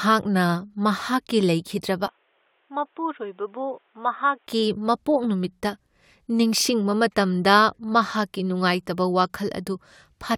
ꯃꯍꯥꯛꯅ ꯃꯍꯥꯛꯀꯤ ꯂꯩꯈꯤꯗ꯭ꯔꯕ ꯃꯄꯨꯔꯣꯏꯕꯕꯨ ꯃꯍꯥꯛꯀꯤ ꯃꯄꯣꯛ ꯅꯨꯃꯤꯠꯇ ꯅꯤꯡꯁꯤꯡꯕ ꯃꯇꯝꯗ ꯃꯍꯥꯛꯀꯤ ꯅꯨꯉꯥꯏꯇꯕ ꯋꯥꯈꯜ ꯑꯗꯨ